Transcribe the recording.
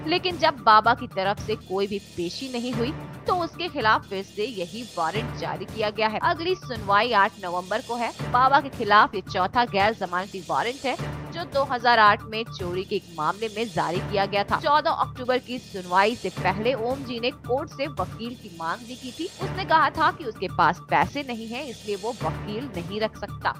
लेकिन जब बाबा की तरफ से कोई भी पेशी नहीं हुई तो उसके खिलाफ फिर से यही वारंट जारी किया गया है अगली सुनवाई 8 नवंबर को है बाबा के खिलाफ ये चौथा गैर जमानती वारंट है 2008 में चोरी के एक मामले में जारी किया गया था 14 अक्टूबर की सुनवाई से पहले ओम जी ने कोर्ट से वकील की मांग भी की थी उसने कहा था कि उसके पास पैसे नहीं है इसलिए वो वकील नहीं रख सकता